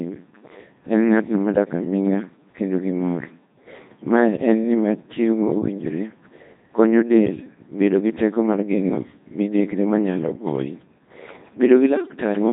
en ng'at no madak aming'a kendo gi mor. Ma en ni marchiemo ma owinjore konyo del e geng'o midekre manyalo goyi. Bedo gi laktar